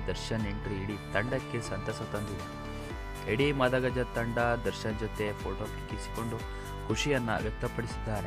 Darshan entry ಇಡೀ ತಂಡಕ್ಕೆ ಸಂತಸ ತಂದಿದೆ ಇಡೀ ಮದಗಜ ತಂಡ ದರ್ಶನ್ ಜೊತೆ ಫೋಟೋ ಕಿಕ್ಕಿಸಿಕೊಂಡು ಖುಷಿಯನ್ನು ವ್ಯಕ್ತಪಡಿಸಿದ್ದಾರೆ